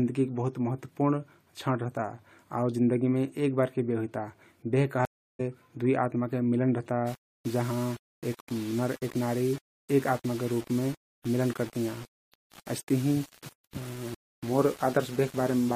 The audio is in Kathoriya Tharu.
जिन्दगिक बहुत महत्वपुर्ण छण रहता आउ जिन्दगिम एक बार केल बेह हुइता । वेह कहलके दुई आत्माके मिलन रहता जहाँ एक नर एक नारी एक आत्माके रुपमे मिलन करतियाँ । हइस्तहिं मोर आदर्श वेहक बारेम